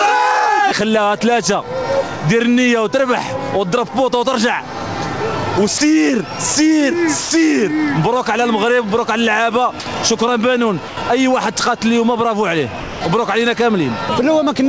مغرب خلاها ثلاثه دير النيه وتربح وضرب بوطه وترجع وسير سير سير مبروك على المغرب مبروك على اللعابه شكرا بانون اي واحد تقاتل اليوم برافو عليه مبروك علينا كاملين في الاول ما كناش